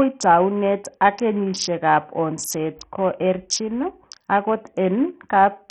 taakunet ak kenyisiekap onset koerchin, akot en kapchi.